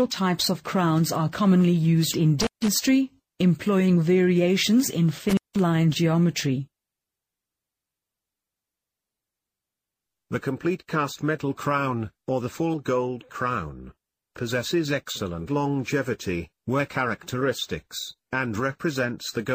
types of crowns are commonly used in dentistry, employing variations in finish line geometry. The complete cast metal crown, or the full gold crown, possesses excellent longevity, were characteristics, and represents the